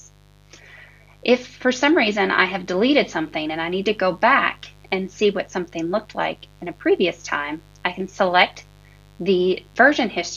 If for some reason I have deleted something and I need to go back and see what something looked like in a previous time, I can select the version